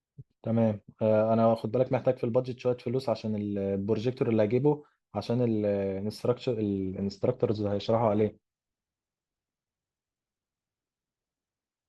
تمام آه، انا خد بالك محتاج في البادجت شويه فلوس عشان البروجيكتور اللي هجيبه عشان الانستراكشر الانستراكتورز اللي هيشرحوا عليه